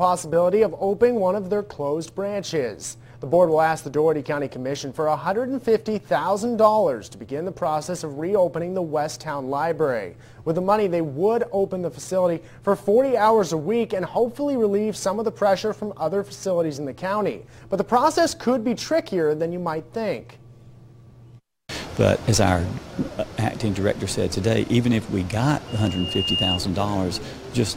possibility of opening one of their closed branches. The board will ask the Dougherty County Commission for $150,000 to begin the process of reopening the West Town Library. With the money, they would open the facility for 40 hours a week and hopefully relieve some of the pressure from other facilities in the county. But the process could be trickier than you might think. But as our uh, acting director said today, even if we got the $150,000, just